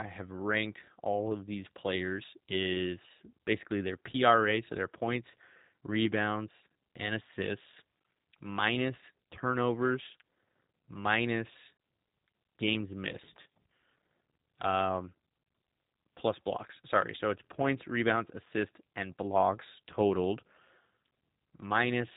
have ranked all of these players is basically their PRA, so their points, rebounds, and assists, minus turnovers, minus games missed. Um, plus blocks. Sorry. So it's points, rebounds, assists, and blocks totaled minus